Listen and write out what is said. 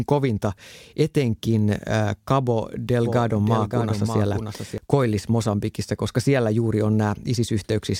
kovinta, etenkin äh, Cabo Delgado maakunnassa siellä Koillis-Mosambikissa, koska siellä juuri on nämä isisyhteyksistään